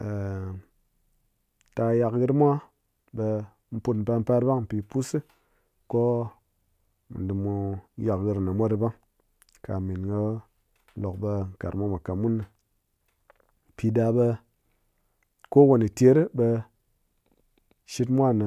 tar yak hirm mwa ɓe mu put mpar par ɓang pi pus si ko mu dim mu yak hirm ɗa mwa ɗi ɓang kamin ko lokɓe karangmwa mwa katmun, pi ɗa ɓe kowane ter ɓe shit mwa ne